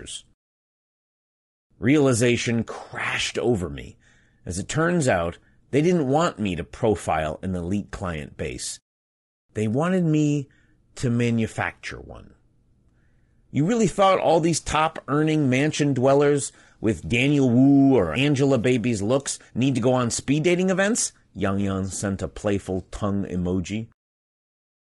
Realization crashed over me. As it turns out, they didn't want me to profile an elite client base. They wanted me to manufacture one. You really thought all these top earning mansion dwellers with Daniel Wu or Angelababy's looks need to go on speed dating events? Yang Yan sent a playful tongue emoji.